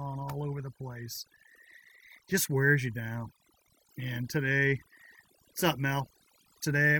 on all over the place just wears you down. And today, what's up, Mel? Today